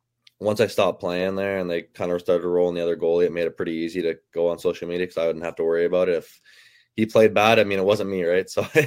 once I stopped playing there and they kind of started rolling the other goalie, it made it pretty easy to go on social media because I wouldn't have to worry about it. If he played bad, I mean, it wasn't me, right? So